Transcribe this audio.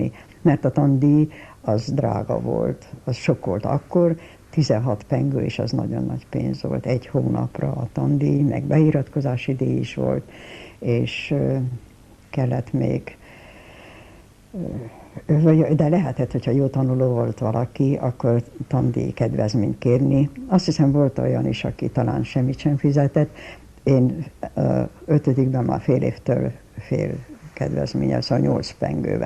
mert a tandíj az drága volt, az sok volt akkor, 16 pengő, és az nagyon nagy pénz volt. Egy hónapra a tandíj, meg beiratkozási díj is volt, és kellett még de lehetett, hogyha jó tanuló volt valaki, akkor tandíj kedvezményt kérni. Azt hiszem volt olyan is, aki talán semmit sem fizetett. Én ötödikben már fél évtől fél kedvezménye, szóval nyolc pengővel